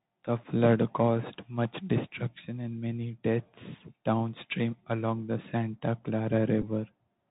The flood caused much destruction and many deaths downstream along the Santa Clara River.